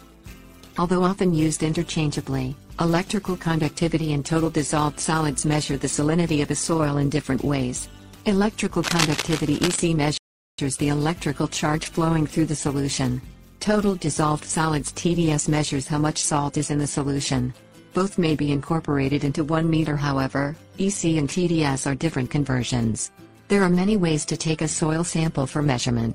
Although often used interchangeably, electrical conductivity and total dissolved solids measure the salinity of a soil in different ways. Electrical conductivity EC measures the electrical charge flowing through the solution. Total dissolved solids TDS measures how much salt is in the solution. Both may be incorporated into one meter however, EC and TDS are different conversions. There are many ways to take a soil sample for measurement.